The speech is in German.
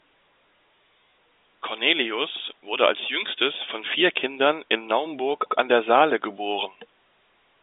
Cornelius wurde als jüngstes von vier Kindern in Naumburg an der Saale geboren.